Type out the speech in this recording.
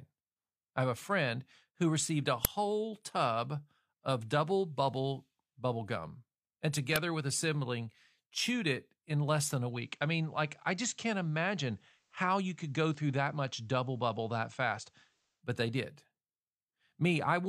I have a friend who received a whole tub of double bubble bubble gum and together with a sibling chewed it in less than a week. I mean, like I just can't imagine how you could go through that much double bubble that fast, but they did. Me, I